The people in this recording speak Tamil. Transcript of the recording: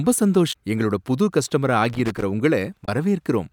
சந்தோஷம், எங்களோட புது கஸ்டமரா ஆகியிருக்குற உங்களை வரவேற்கிறோம்.